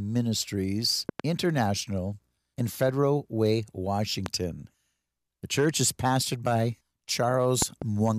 Ministries International in Federal Way, Washington. The church is pastored by Charles